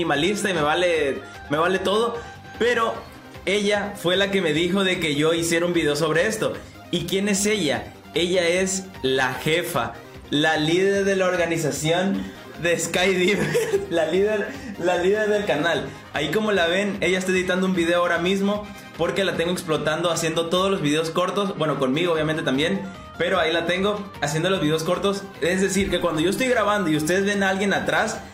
minimalista y me vale, me vale todo, pero ella fue la que me dijo de que yo hiciera un video sobre esto. ¿Y quién es ella? Ella es la jefa, la líder de la organización de Skydiver, la líder la líder del canal. Ahí como la ven, ella está editando un video ahora mismo porque la tengo explotando haciendo todos los videos cortos, bueno, conmigo obviamente también, pero ahí la tengo haciendo los videos cortos. Es decir, que cuando yo estoy grabando y ustedes ven a alguien atrás,